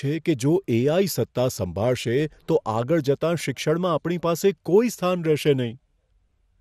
છે કે જો એ.આઈ. સત્તા સંભાળશે, તો આગળ જતાં શિક્ષણમાં આપણી પાસે કોઈ સ્થાન રહેશે નહીં.